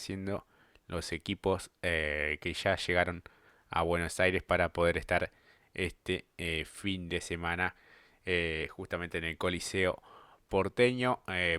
haciendo los equipos eh, que ya llegaron a Buenos Aires para poder estar este fin de semana eh, justamente en el Coliseo porteño. Eh,